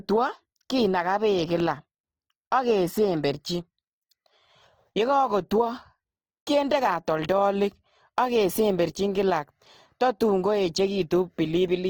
kinaga beek kila ak kesemberchi. Yegagotwo kinde katoldolik ak kesemberchin kila tatun koechegitun